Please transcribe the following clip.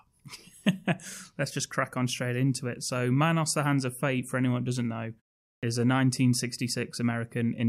Let's just crack on straight into it. So, Manos the Hands of Fate, for anyone who doesn't know, is a 1966 American